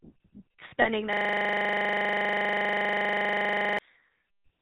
spending their